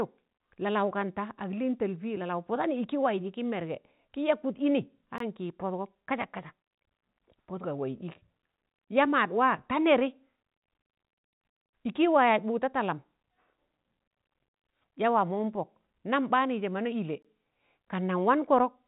la lau gan taa ag lịịn tẹl pịị la lau pọdanị ịkị waịzi kị mẹrgẹ ki yaku̱d ịnị an kị pọdgọn kazak kazak pọd ka waịz ịk ya maad waa ta nẹrị ịkị wa yaz ḅụk da tallam ya waamọ wụm nam ɓaanụị je mọna ịlẹ kan nan wan kọrọk